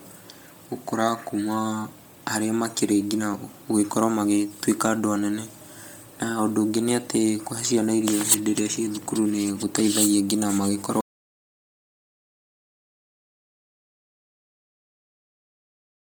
gũkũra kuma harĩa makĩrĩ nginya gũgĩkorwo magĩtuĩka andũ anene. Na ũndũ ũngĩ nĩatĩ, kũhe ciana irio hĩndĩ ĩrĩa ciĩ thukuru nĩgũteithagia nginya mangĩkorwo